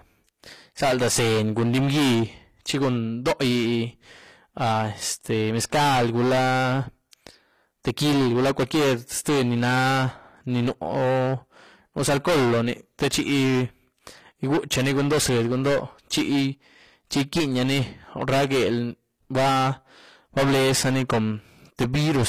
izalda zení cun lim ghí chi cun dogíh este mezcaly gula tequil, cualquier ztìë ni na, ni núh za alcohól loóni techi ig'uchani cun dooh zyïëd cun dooh, chi-chi iquinyani ra gueél ba blez zaní con tïé virus